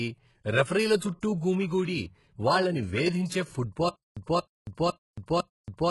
రిఫరీల చుట్టూ గుమికూడి వాళ్ళని వేధించే ఫుట్బాల్ అసహ్యం